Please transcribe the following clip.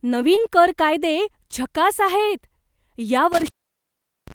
नवीन कर कायदे झकास आहेत! या